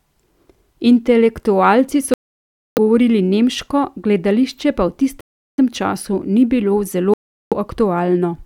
Intelektualci so govorili nemško, gledališče pa v tistem času ni bilo zelo aktualno.